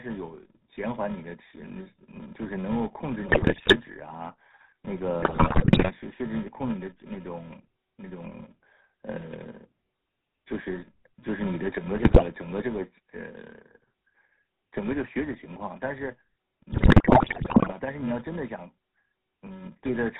是有减缓你的体，嗯就是能够控制你的血脂啊，那个能血血脂控制你的那种那种。呃，就是就是你的整个这个整个这个呃，整个这个血脂情况，但是那包括血糖啊，但是你要真的想，嗯，对它